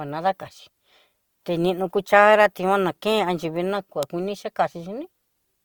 vadanakaxi tenino cuchara tión nana ken anriyiña kua ku nixhikaxi xhini.